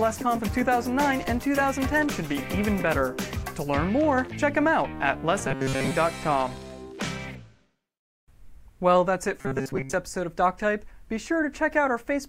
LessConf in 2009, and 2010 should be even better. To learn more, check them out at lesseverything.com. Well, that's it for this week's episode of DocType. Be sure to check out our Facebook